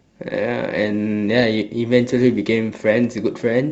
ya and ya e~ eventually became friends good friends